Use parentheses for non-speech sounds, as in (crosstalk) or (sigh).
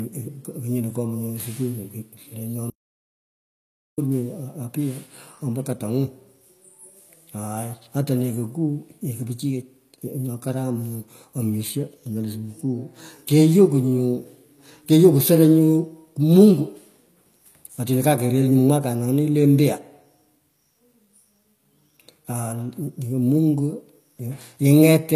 ye nyoo. ku nyino meng'enyi skuisi kulenyona nyu afta omoo katangu. Aaa ata neeko ku aku pichiyech, nyo karam nyu omisho. (unintelligible) Keyokwu nyu • keyokwu soro nyuu mungu, otino. Kakerel nyu mwaka noni le. mpya aku (hesitation) mungu inyetech